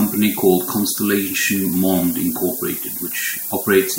company called Constellation Monde Incorporated which operates